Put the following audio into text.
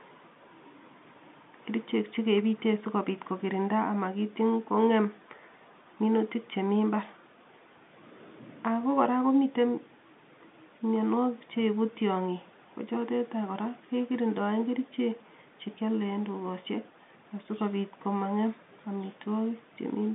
kericheek che kepite sikobiit kokirinda amakitin kongem minutik che mi mbar, ako kora komitei mionwogik cheibu tiongik kochotet any kora kekirindoe kerichek chekiole en dukosiek asikobiit komangem amitwogik chemi